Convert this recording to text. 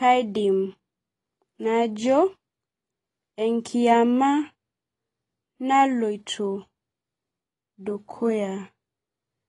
kaidim najo enkiama naloito dukuya.